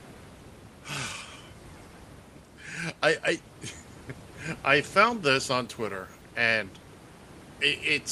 I I I found this on Twitter and it's